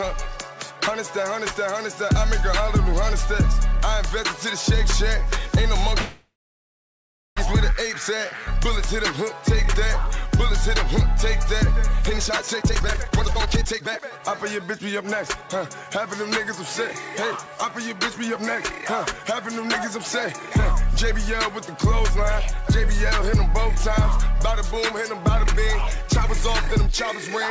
huh? Hundreds that, hundreds that, hundreds that, I make a hundred new hundred stacks. I invested to the Shake Shack. Ain't no monkeys with the apes at. Bullet to the hook, take that killers hit him, take that. Any shots, take, take back. Once a throw, can't take back. I for your bitch, we up next, huh? Having them niggas upset, hey. I for your bitch, we up next, huh? Having them niggas upset, huh? JBL with the clothesline. JBL hit them both times. Bada boom, hit them bada bing. Choppers off, then them choppers ring.